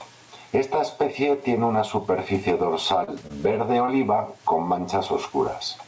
Esta especie tiene una superficie dorsal verde oliva con manchas oscuras.